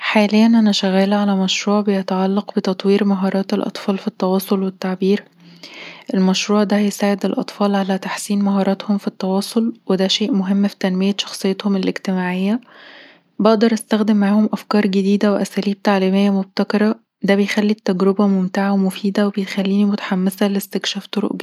حاليا انا شغاله علي مشروع بيتعلق بتطوير مهارات الأطفال في التواصل والتعبير، المشروع ده هيساعد الأطفال على تحسين مهاراتهم في التواصل، وده شيء مهم في تنمية شخصيتهم الإجتماعيه بقدر أستخدم معاهم أفكار جديدة وأساليب تعليمية مبتكرة دا بيخلي التجربة ممتعة ومفيدة، وده بيخليني متحمسه لاستكشاف طرق